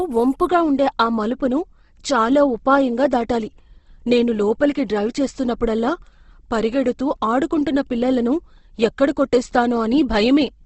వంపుగా ఉండే ఆ మలుపును చాలా ఉపాయంగా దాటాలి. నేను లోపలకి డ్రైవ్ చేస్తున్నప్పుడల్లా పరిగెడుతూ ఆడుకుంటున్న పిల్లలను ఎక్కడ కొట్టేస్తానో అని భయమే!